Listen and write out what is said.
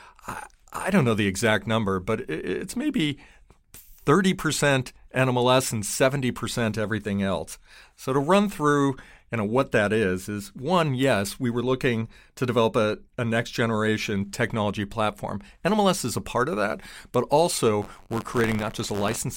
I, I don't know the exact number, but it, it's maybe 30% NMLS and 70% everything else. So to run through and what that is, is one, yes, we were looking to develop a, a, next generation technology platform. NMLS is a part of that, but also we're creating not just a licensing